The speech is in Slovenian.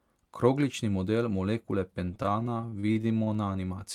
Kroglični model molekule pentana vidimo na animaciji.